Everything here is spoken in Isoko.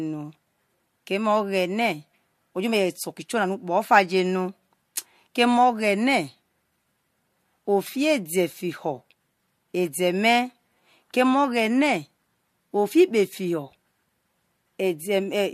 no keme o̱ghe̱ne̱ ojo̱ me je te oke̱ trong na ukpe of a keme oghene of i ede̱ fi ho ede̱ me̱ keme o̱gbe̱ne̱ of i ikpe fiho̱